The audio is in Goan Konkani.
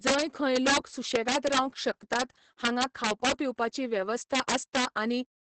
जंय खंय लोक सुशेगाद रावंक शकतात हांगा खावपा पिवपाची वेवस्था आसता आनी